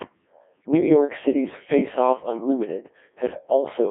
New York City's Face Off Unlimited has also